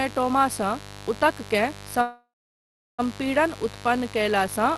हेमेटोमासँ ऊतककेँ सम्पीड़न उत्पन्न कयलासँ